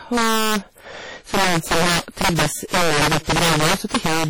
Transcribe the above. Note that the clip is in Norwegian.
Og som en som har trivdes innmari godt på Dragvoll så tykkje jeg jo